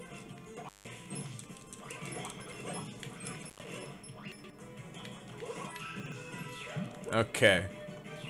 Okay.